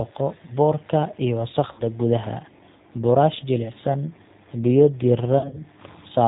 xoqo boodhka iyo wasakhda gudaha ah, buraash jilicsan, biyo diirran,